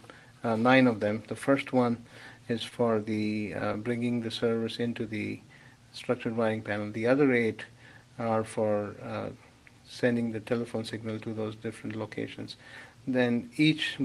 uh, nine of them. The first one is for the uh, bringing the service into the structured wiring panel. The other eight are for uh, sending the telephone signal to those different locations. Then each